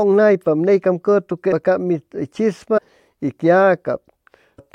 jug'naypa ney capu um cutuquetpa cab mid uy chispa ya cab